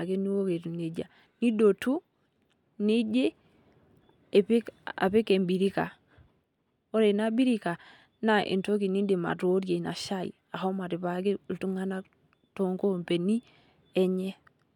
ake ning'ua etiu neija. Nidotu nijii apik ebirika. Ore ina birika naa entoki nidim atookie ina shai ahomo atipikaki iltung'ana toonkompeni enye